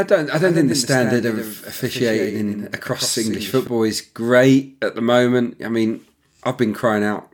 I don't. I don't think the standard of officiating in across English football is great at the moment. I mean, I've been crying out